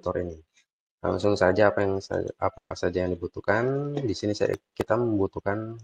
ini langsung saja apa yang apa saja yang dibutuhkan di sini saya, kita membutuhkan